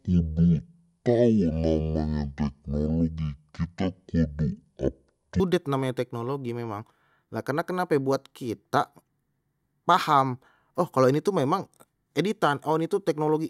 kudu tahu namanya teknologi kita kudu up to date namanya teknologi memang, lah karena kenape buat kita paham, oh kalau ini tuh memang editan oh ini tu teknologi